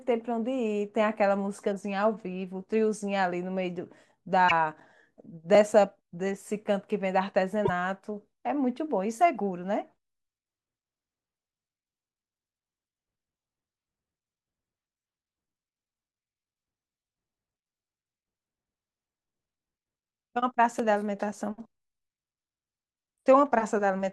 tem para onde ir, tem aquela musicazinha ao vivo, o triozinho ali no meio do- da, dessa, desse canto que vem do artesanato. É muito bom e seguro, né? Tem uma praça de alimentação. Tem uma praça de